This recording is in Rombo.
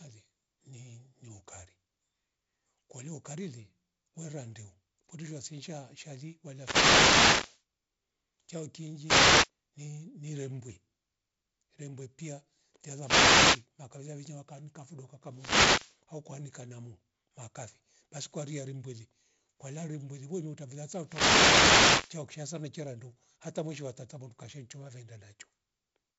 ni- niukari kwalio ukarire mwera ndeu kundira shensa shali valafia mfila inivo chao kinji ni- nirembwe rembwe pia tela makwafi makaula wicha wa kadu kafidoka kamoto hau kwanikanamu makafi basi kwa riya limbwere kwalia rimbwele wowota vila saa utamvo nene shai chia kishasa meveche randu hata mweshi wa tata vuru kaishe nchova vaila lalachu